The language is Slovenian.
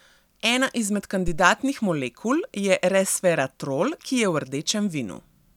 Ena izmed kandidatnih molekul je resveratrol, ki je v rdečem vinu.